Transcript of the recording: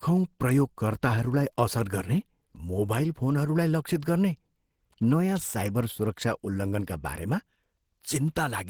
प्रयोगकर्ताहरूलाई असर गर्ने मोबाइल फोनहरूलाई लक्षित गर्ने नयाँ साइबर सुरक्षा उल्लङ्घनका बारेमा चिन्ता